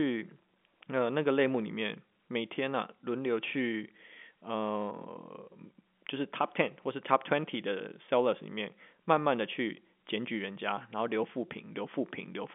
去呃那个类目里面。每天呢，轮流去，呃，就是 top ten 或是 top twenty 的 sellers 里面，慢慢的去检举人家，然后留负评，留负评，留负